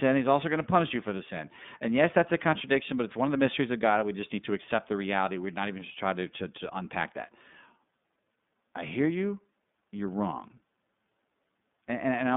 sin. He's also going to punish you for the sin. And yes, that's a contradiction, but it's one of the mysteries of God. We just need to accept the reality. We're not even to try to, to, to unpack that. I hear you. You're wrong and, and, and I,